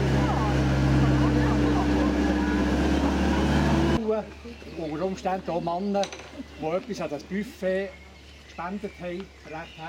unter Umständen auch Männer, die etwas an das Buffet gespendet haben,